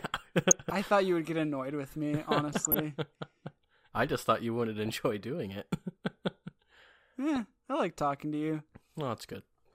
I thought you would get annoyed with me, honestly. I just thought you wouldn't enjoy doing it. yeah, I like talking to you. Well, that's good.